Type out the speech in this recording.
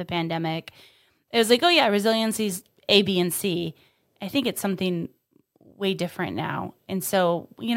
the pandemic, it was like, oh yeah, resiliency's A, B, and C. I think it's something way different now. And so, you